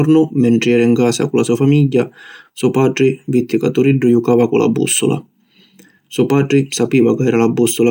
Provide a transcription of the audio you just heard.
jornu, mentri era in casa cu la so famigghia, so patri vitti ca Turiddu jucava cu la bussula. So patri sapiva ca era la bussula